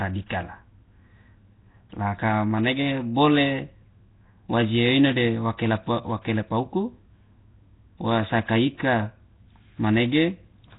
dika la la kama nege bole wa je ino de wa kelepa uku wasakai ika manege